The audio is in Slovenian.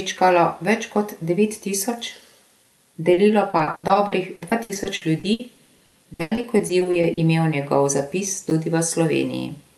všečkalo več kot devet tisoč, delilo pa dobrih dva tisoč ljudi, velik odziv je imel njegov zapis tudi v Sloveniji.